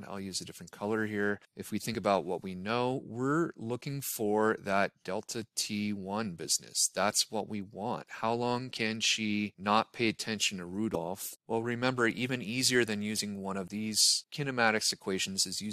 I'll use a different color here. If we think about what we know, we're looking for that Delta T1 business. That's what we want. How long can she not pay attention to Rudolph? Well, remember, even easier than using one of these kinematics equations is